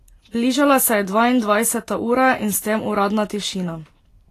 Bližala se je dvaindvajseta ura in s tem uradna tišina.